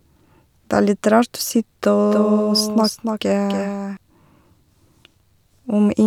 Det er litt rart å sitte og snakke om